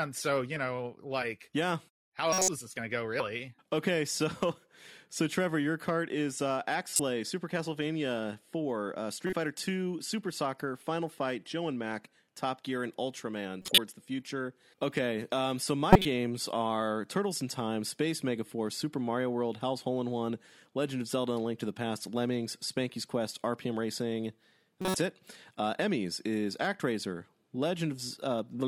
so you know, like, yeah. How else was this going to go, really? Okay, so, so Trevor, your cart is uh, Axelay, Super Castlevania Four, uh, Street Fighter Two, Super Soccer, Final Fight, Joe and Mac, Top Gear, and Ultraman Towards the Future. Okay, um, so my games are Turtles in Time, Space Mega Force, Super Mario World, HAL's Hole in One, Legend of Zelda and Link to the Past, Lemmings, Spanky's Quest, RPM Racing, and that's it. Uh, Emmys is ActRaiser, Legend of, uh, blah,